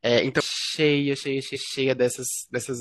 É, então cheia, cheia, cheia, cheia dessas, dessas